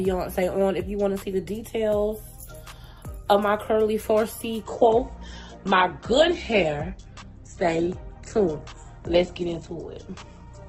beyonce on if you want to see the details of my curly 4c quote my good hair stay tuned let's get into it